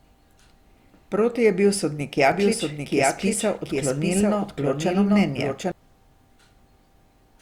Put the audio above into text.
Proti je bil sodnik Jaklič, ki je spisal odklonilno ločeno mnenje.